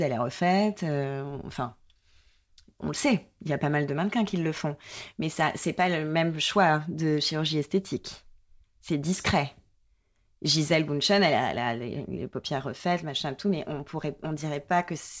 elle est refaite, enfin, on le sait, il y a pas mal de mannequins qui le font, mais ça, c'est pas le même choix de chirurgie esthétique, c'est discret. Gisèle Bunchen, elle a, les, paupières refaites, machin, tout, mais on pourrait, on dirait pas que, enfin,